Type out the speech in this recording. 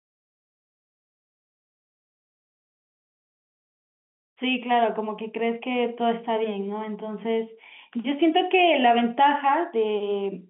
Sí, claro, como que crees que todo está bien, ¿no? Entonces, yo siento que la ventaja de,